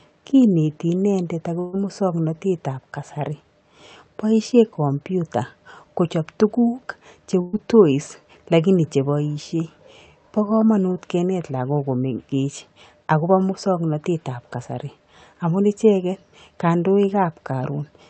kineti inendet akobo mosoknotetab kasari boisiei kompyuta kochob tuguk cheu toys lakini cheboisiei bo komonut kenet lagok ko mengech akobo moasoknatetab kasari amun ichege kandoikab karon